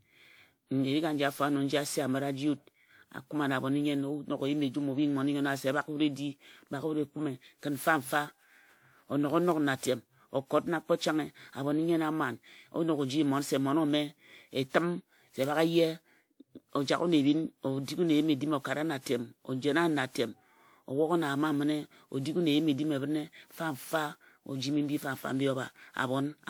Erik anji afo ano nji ase amire a ji wut a kuma na abhon-i-nnyen, o nok o yim ejum o bhing mmon-i-nnyen, o nok o yim ejum o bhing mmon-i-nnyen owa se bak wut e di, bak wut e kume kin fanfa onok onok ka atem okot na kpo changhe. Abhon-i-nnyen a man o nok o ji mmon se mmon ome etim se bak e ye, o jak wun ebhin o dik wun eyim-edim o kara wun atem o jena wun na atem o wok wun aǝm amine, odik wun eyim-edim ebhine fanfa ojimi mbi fanfa mbi o bha abhon